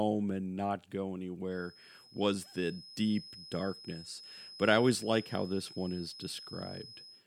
home and not go anywhere was the deep darkness. But I always like how this one is described.